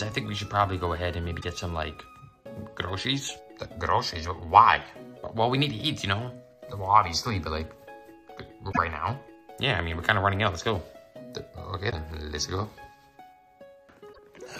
I think we should probably go ahead and maybe get some, like, groceries. The groceries? Why? Well, we need to eat, you know? Well, obviously, but, like, right now? Yeah, I mean, we're kind of running out. Let's go. Okay, then. Let's go.